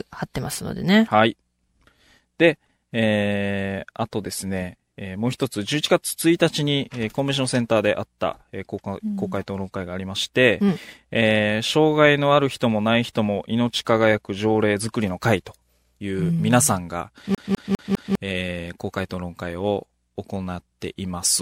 貼ってますのでねはいでえー、あとですねえー、もう1つ、11月1日に、えー、コンベンションセンターであった、えー、公開公開討論会がありまして、うん、えー、障害のある人もない人も命輝く条例づくりの会という皆さんが、うえー、公開討論会を行っています。